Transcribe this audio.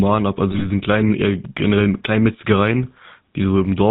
human ab. Also diesen kleinen, eher generell kleinen Metzgereien, die so im Dorf